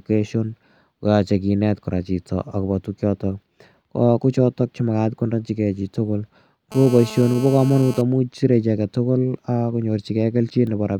irrigation ko yache kinet chito kora akopa chotok. Ko chotok che makat ko nachigei chi tugul. Ko poishoni ko pa kamanut amu sire chi age tugul konyorchigei kelchin nepo